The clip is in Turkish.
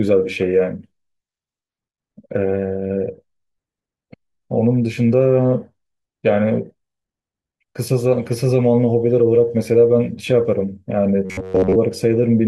güzel bir şey yani. E, onun dışında yani Kısa, za- kısa zamanlı hobiler olarak mesela ben şey yaparım yani çok hobi olarak sayılırım